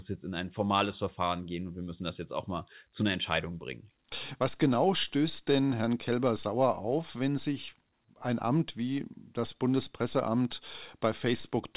jetzt in ein formales Verfahren gehen und wir müssen das jetzt auch mal zu einer Entscheidung bringen. Was genau stößt denn Herrn Kelber sauer auf, wenn sich ein Amt wie das Bundespresseamt bei Facebook